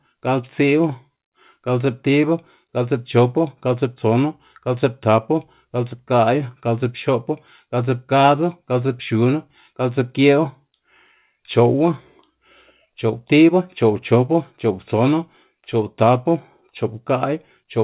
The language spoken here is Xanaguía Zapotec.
galptsiꞌwu, galptsiꞌptibu, galptsiꞌpchopu, galptsiꞌptsonu, galptsiꞌptapu, galptsiꞌpgaꞌyu, galptsiꞌpxopu, galptsiꞌpgadzu, galptsiꞌpxunu, galptsiꞌpgeꞌwu, cho'wu, cho'wptibu, cho'wpchopu, cho'wtsonu, cho'wtapu, cho'wpgaꞌyu,